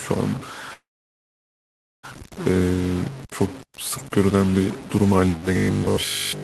şu an ee, çok sık görülen bir durum haline gelmeye başladı. Hiç hoş değil